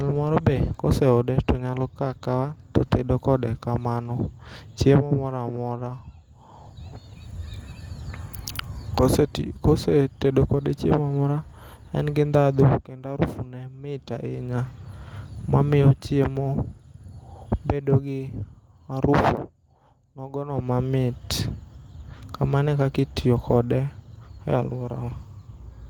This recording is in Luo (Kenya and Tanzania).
jalmoro be kosehode, to nyalo kao akawa to tedo kode kamano chiemo moro amora. Kosetedo kode chiemo en gi ndhadhu kendo harufu ne mit ahinya. Ma miyo chiemo bed gi harufu nogo no mamit. Kamano e kaka itiyo kode e alworawa.